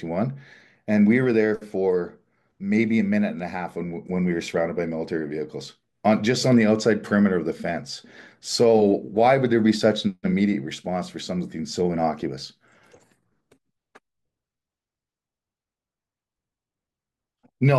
51. And we were there for maybe a minute and a half when when we were surrounded by military vehicles on just on the outside perimeter of the fence. So why would there be such an immediate response for something so innocuous?